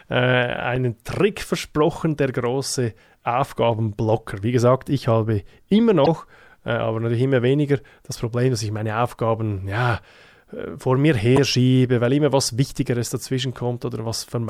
äh, einen Trick versprochen, der große Aufgabenblocker. Wie gesagt, ich habe immer noch, äh, aber natürlich immer weniger, das Problem, dass ich meine Aufgaben ja, äh, vor mir herschiebe, weil immer was Wichtigeres dazwischen kommt oder was